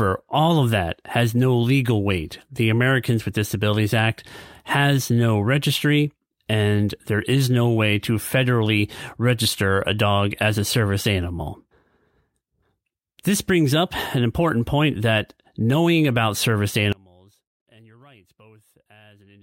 all of that has no legal weight. The Americans with Disabilities Act has no registry and there is no way to federally register a dog as a service animal. This brings up an important point that knowing about service